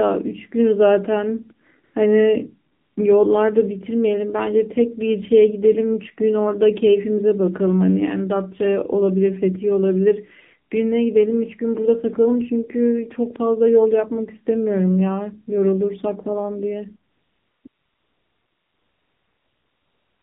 ya üç gün zaten hani yollarda bitirmeyelim. Bence tek bir şeye gidelim üç gün orada keyfimize bakalım hani yani Datça olabilir Fethiye olabilir. Birine gidelim üç gün burada takılalım çünkü çok fazla yol yapmak istemiyorum ya yorulursak falan diye.